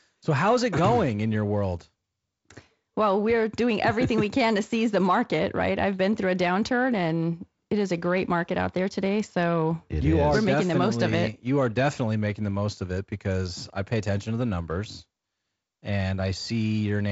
So how's it going in your world? Well, we're doing everything we can to seize the market, right? I've been through a downturn and it is a great market out there today. So it you is. are we're making the most of it. You are definitely making the most of it because I pay attention to the numbers and I see your